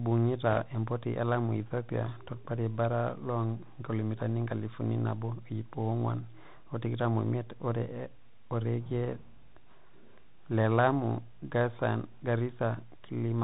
ibungita empoti e Lamu Ethiopia tolbaribara lookilomitani enkalifu naboo, iip onguan o tikitam omiet, ore orekia the Lamu-Garsen-Garissa-Kilimambogo-Isiolo-Moyale